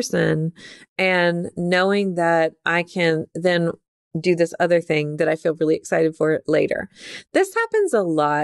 person? And knowing that I can then do this other thing that I feel really excited for later. This happens a lot